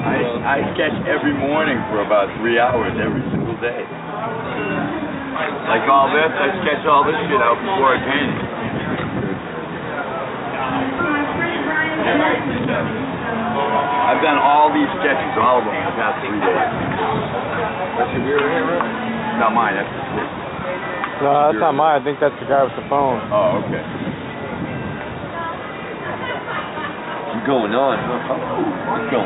I sketch every morning for about three hours every single day. Like all this, I sketch all this shit out before I paint it. Yeah. I've done all these sketches, all of them, in the past three days. That's your beer right here, Not mine, that's his. No, that's not mine. I think that's the guy with the phone. Oh, okay. You're going on, huh? going